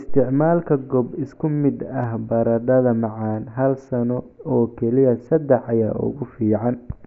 Isticmaalka goob isku mid ah baradhada macaan 1 sano oo keliya 3 ayaa ugu fiican.